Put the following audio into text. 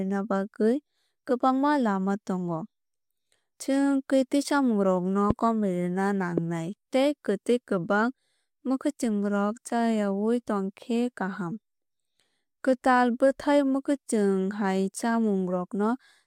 bagwui kwbangma lama tongo. Chwng kwtui chamung rok no komirwuna nagnai tei kwtui kwbang mwkhwuitwng rog chayaui tongkhe kaham. Kwtal bwthai mwkhwuitwng hai chamung rok no